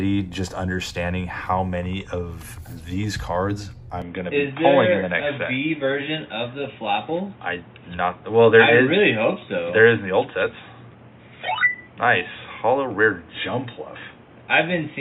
just understanding how many of these cards I'm gonna be pulling in the next set. Is there a V version of the Flapple? I not well. There I is, really hope so. There is in the old sets. Nice hollow rare Jumpluff. I've been seeing